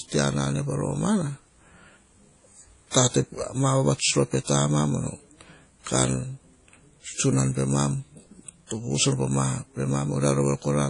stia na ne, pa romana, ta te pa va vatsuts pe taman, kan tsu nan pe mam, to vu sopo mar veri kora